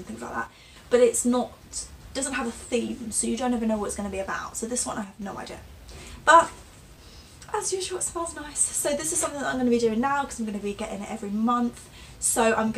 things like that, but it's not doesn't have a theme, so you don't ever know what it's going to be about. So this one, I have no idea. But as usual, it smells nice. So this is something that I'm going to be doing now because I'm going to be getting it every month. So I'm